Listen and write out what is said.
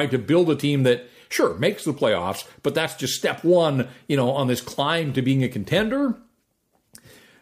to build a team that sure makes the playoffs but that's just step one you know on this climb to being a contender